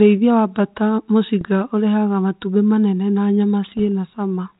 ũrĩithia wa bata mũcinga ũrehaga matumbĩ manene na nyama cina cama